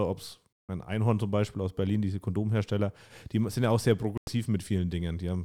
ob es meine, Einhorn zum Beispiel aus Berlin, diese Kondomhersteller, die sind ja auch sehr progressiv mit vielen Dingen. Die haben,